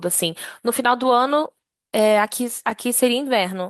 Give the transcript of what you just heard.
assim. No final do ano, é, aqui, aqui seria inverno.